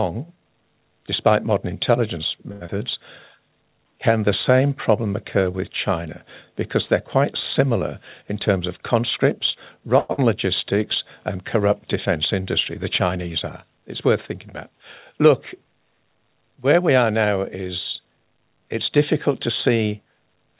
wrong, despite modern intelligence methods, can the same problem occur with China? Because they're quite similar in terms of conscripts, rotten logistics, and corrupt defense industry. The Chinese are. It's worth thinking about. Look, where we are now is it's difficult to see